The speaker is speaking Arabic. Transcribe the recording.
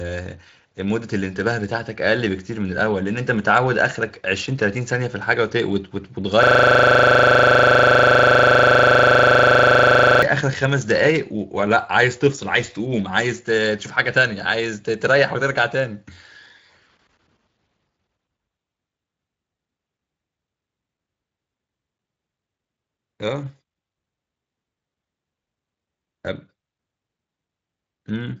آه، مدة الانتباه بتاعتك اقل بكتير من الاول لان انت متعود اخرك 20 30 ثانية في الحاجة وت- وت- وت- وتغير حاجة اخرك خمس دقايق و- ولا عايز تفصل عايز تقوم عايز ت- تشوف حاجة تانية عايز ت- تريح وترجع تاني اه أب- مم.